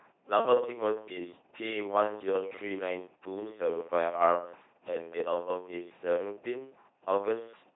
Number sequence IS T one Zero three nine two seven five R and Date of birth IS seventeen August